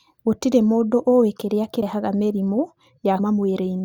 Gũtirĩ mũndũ ũĩ kĩrĩa kĩrehaga mĩrimũ ya kuma mwĩrĩ-inĩ.